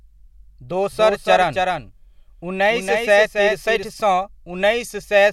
दोसर चरणः उन्नैस सए तिरसठि सँ उन्नैस सए